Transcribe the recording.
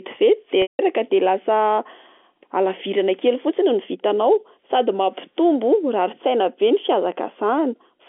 vetivety dia reraka. De lasa alavirana kely fotsiny no vitanao, sady mampitombo rarin-tsaina be ny fihazakazahana